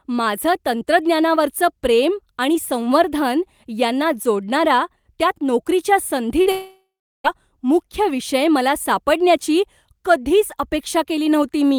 माझं तंत्रज्ञानावरचं प्रेम आणि संवर्धन यांना जोडणारा, त्यात नोकरीच्या संधी मुख्य विषय मला सापडण्याची कधीच अपेक्षा केली नव्हती मी!